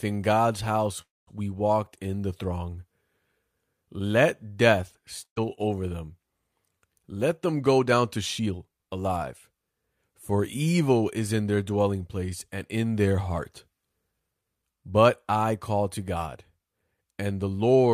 Within God's house, we walked in the throng. Let death steal over them. Let them go down to Sheol alive, for evil is in their dwelling place and in their heart. But I call to God, and the Lord